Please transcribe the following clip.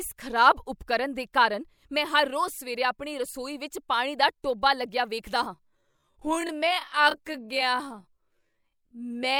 ਖ਼ਰਾਬ ਉਪਕਰਨ ਦੇ ਕਾਰਨ ਮੈਂ ਹਰ ਰੋਜ਼ ਸਵੇਰੇ ਆਪਣੀ ਰਸੋਈ ਵਿੱਚ ਪਾਣੀ ਦਾ ਟੋਭਾ ਲੱਗਿਆ ਵੇਖਦਾ ਹਾਂ! ਹੁਣ ਮੈਂ ਅੱਕ ਗਿਆ ਹਾਂ। ਮੈਂ